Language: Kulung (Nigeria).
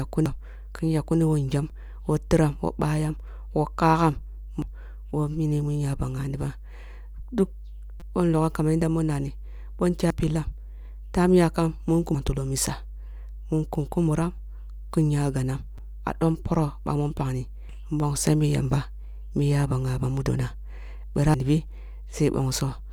yakkum kin yakkuni who ngyam who tiram who bayam who kagam who mini mu nyaba nganibam duk boh in logahm kaman yanda mun n ani boh meyam mpillam time yakam mu nkumo logh tulo mida kin kum ku muram kin ya ganam dom poroh bamun mpagni mbongsambi yamba mu yaba ngaban mudoni borah nanibi sai k bongsoh